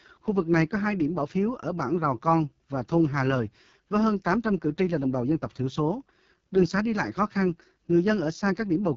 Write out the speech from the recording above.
Khu vực này có hai điểm bỏ phiếu ở bản Rào Con và thôn Hà Lời với hơn 800 cử tri là đồng bào dân tộc thiểu số. Đường xá đi lại khó khăn, người dân ở xa các điểm bầu